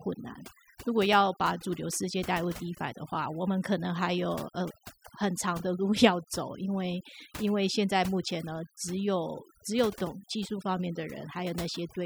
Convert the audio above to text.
困难。如果要把主流世界带入 DeFi 的话，我们可能还有呃。很长的路 要走，因为因为现在目前呢，只有只有懂技术方面的人，还有那些对